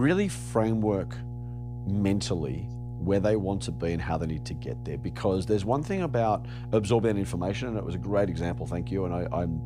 really framework mentally where they want to be and how they need to get there. Because there's one thing about absorbing information, and it was a great example. Thank you, and I, I'm